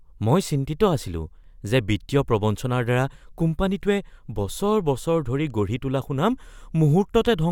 মই চিন্তিত আছিলোঁ যে বিত্তীয় প্ৰৱঞ্চনাৰ দ্বাৰা কোম্পানীটোৱে বছৰ বছৰ ধৰি গঢ়ি তোলা সুনাম মুহূৰ্ততে